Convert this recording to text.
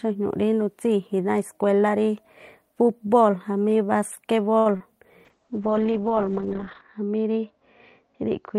xuajñu̱ꞌ rí nutsíi̱n i̱ji̱n rí náa̱ escuelá. rí́ fúꞌbóo̱l, jamí baskebol, bolibol mangaa jamí rí rí̱khui